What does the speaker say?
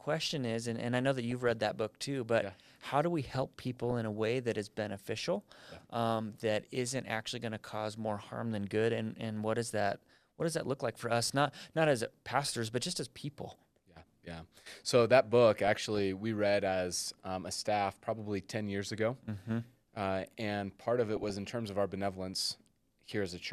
question is, and, and I know that you've read that book too, but yeah. how do we help people in a way that is beneficial, yeah. um, that isn't actually going to cause more harm than good? And, and what is that? What does that look like for us? Not not as pastors, but just as people. Yeah, yeah. So that book actually we read as um, a staff probably ten years ago, mm-hmm. uh, and part of it was in terms of our benevolence here as a